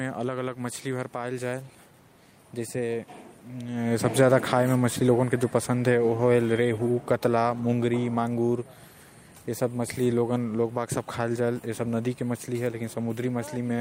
बहुत प्रकार के मछली पायल जायल खाए बर जैसे पहिले रोहू हो गइस कतला हो गाइस मृगल हो गाइस आऊ मोगरी